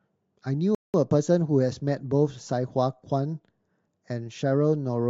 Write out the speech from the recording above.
I knew a person who has met both Sai Hua Kuan and Cheryl